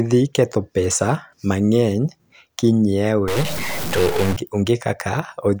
idhi ketho pesa mang'eny kinyiewe to onge onge kaka odhi